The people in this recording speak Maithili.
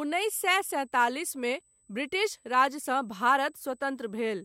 उन्नैस सए सैंतालिस मे ब्रिटिश राजसँ भारत स्वतन्त्र भेल।